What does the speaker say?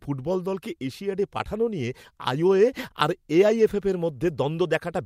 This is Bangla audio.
ফুটবল দলকে এশিয়াডে পাঠানো নিয়ে আই.ও.এ আর এ.আই.এফ.এফের মধ্যে দ্বন্দ্ব দেখাটা